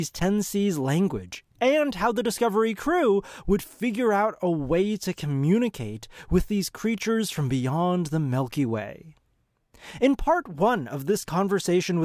10C's language and how the Discovery crew would figure out a way to communicate with these creatures from beyond the Milky Way. In part one of this conversation